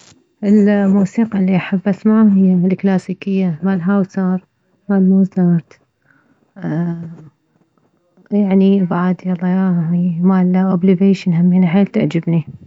الموسيقى ايلي احب اسمعها هي الكلاسيكية مالهاوسر مالموزارت يعني بعد يلا يا هي بعد مال oblivin هم حيل تعجبني